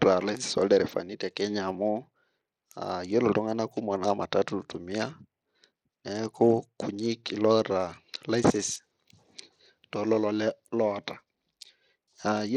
oota license olderefani te kenya amu uh yiolo iltung'anak kumok naa matatu itumia neeku kunyik iloota license tololo loota uh